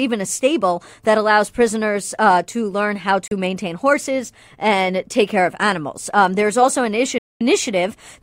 even a stable that allows prisoners uh, to learn how to maintain horses and take care of animals. Um, there's also an initiative